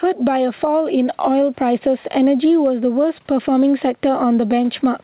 hurt by a fall in oil prices energy was the worst performing sector on the benchmark